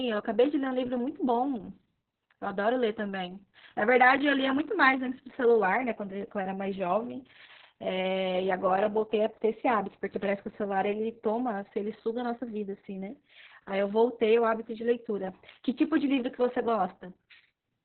Eu acabei de ler um livro muito bom. Eu adoro ler também. Na verdade, eu lia muito mais antes do celular, né? Quando eu eu era mais jovem. É, e agora eu voltei a ter esse hábito, porque parece que o celular ele toma, assim, ele suga a nossa vida, assim, né? Aí eu voltei ao hábito de leitura. Que tipo de livro que você gosta?